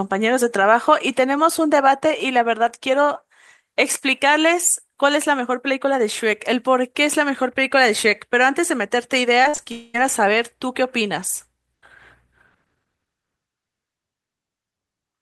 compañeros de trabajo y tenemos un debate y la verdad quiero explicarles cuál es la mejor película de Shrek, el por qué es la mejor película de Shrek, pero antes de meterte ideas, quisiera saber tú qué opinas.